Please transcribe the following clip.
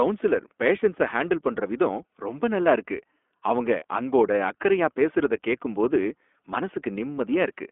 Councillor பேஷண்ட்ஸ handle பண்ற விதம் ரொம்ப நல்லா இருக்கு. அவங்க அன்போட அக்கறையா பேசுறத கேட்கும்போது மனசுக்கு நிம்மதியா இருக்கு.